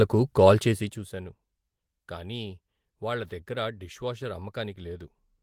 Call చేసి చూసాను, కానీ వాళ్ళ దగ్గర డిష్వాషర్ అమ్మకానికి లేదు.